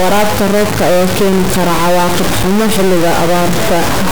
Waraabka roobka ayaa keeni kara cawaaqib xumo xilliga abaarta.